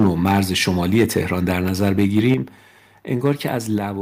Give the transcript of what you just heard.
و مرز شمالی تهران در نظر بگیریم انگار که از